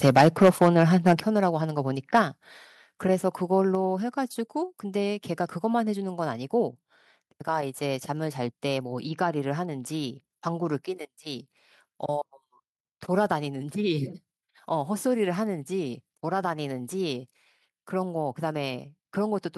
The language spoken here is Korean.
마이크로폰을 항상 켜놓으라고 하는 거 보니까. 그래서 그걸로 해가지고, 근데 걔가 그것만 해주는 건 아니고, 걔가 이제 잠을 잘 때 뭐 이갈이를 하는지, 방구를 끼는지, 어, 돌아다니는지, 어, 헛소리를 하는지, 돌아다니는지, 그런 거, 그다음에 그런 것도 또